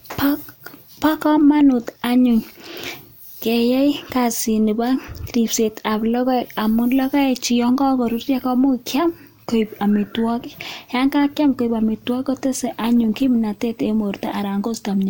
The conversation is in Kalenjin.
Bo komonut anyun keyaai kasini bo ripsetab logoek, amun logoechu yon kakoruryoo komuch kiam koik amitwogiik. Yon kakiam koik amitwogiik kotese anyun kimnotet en bortoo anan koistoo